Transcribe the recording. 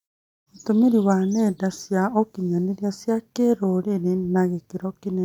Ũtũmĩri wa nenda cia ũkinyanĩria cia kĩrũrĩrĩ na gĩkĩro kĩnene